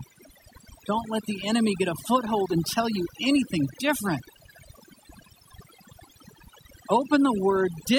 Don't let the enemy get a foothold and tell you anything different. Open the word,